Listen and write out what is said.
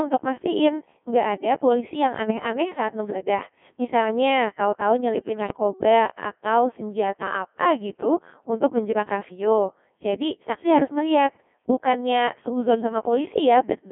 untuk mastiin nggak ada polisi yang aneh-aneh saat menggeledah. Misalnya tahu-tahu nyelipin narkoba atau senjata apa gitu untuk menjebak Raffio. Jadi saksi harus melihat, bukannya seuzon sama polisi ya, but